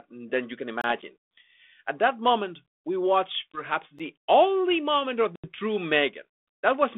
than you can imagine. At that moment, we watched perhaps the only moment of true Meghan. That was